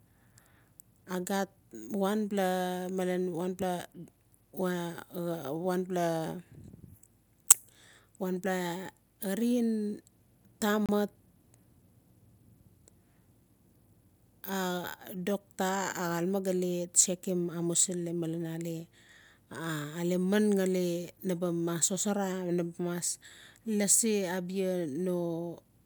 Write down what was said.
a gatwanpla malan xarin tamat doctor xaleme tsekim amusili malen a lee a man xale na mas xosara o na mas lasi a bia